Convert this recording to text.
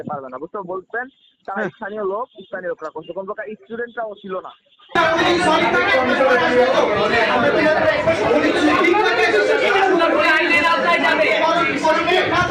পারবে না বুঝতে বলছেন তারা হ্যাঁ। স্থানীয় লোক স্থানীয় লোকরা করছে কোনো প্রকার স্টুডেন্টরাও ছিল না